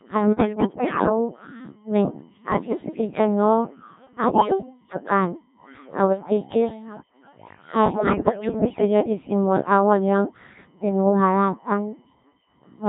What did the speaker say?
harmandak au mengasosiasikan no awal pekan. Au berpikir harmandak bisa jadi simbol awal no penuh harapan